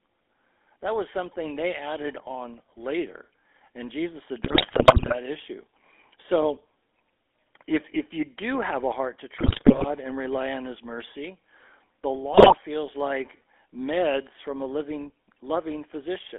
that was something they added on later. And Jesus addressed them on that issue. So if, if you do have a heart to trust God and rely on His mercy, the law feels like meds from a living, loving physician.